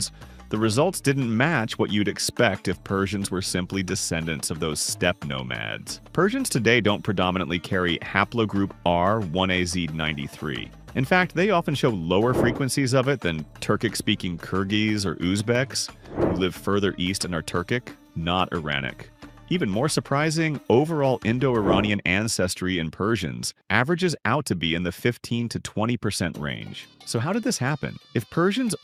the results didn't match what you'd expect if Persians were simply descendants of those steppe nomads. Persians today don't predominantly carry haplogroup R1AZ93. In fact, they often show lower frequencies of it than Turkic-speaking Kyrgyz or Uzbeks, who live further east and are Turkic, not Iranic. Even more surprising, overall Indo-Iranian ancestry in Persians averages out to be in the 15 to 20% range. So how did this happen? If Persians